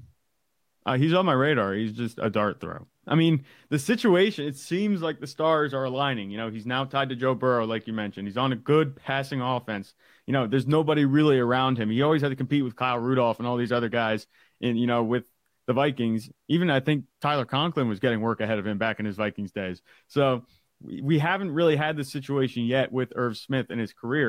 Uh, he's on my radar. He's just a dart throw. I mean, the situation, it seems like the stars are aligning. You know, he's now tied to Joe Burrow, like you mentioned. He's on a good passing offense. You know, there's nobody really around him. He always had to compete with Kyle Rudolph and all these other guys, and, you know, with the Vikings. Even I think Tyler Conklin was getting work ahead of him back in his Vikings days. So we, we haven't really had this situation yet with Irv Smith in his career.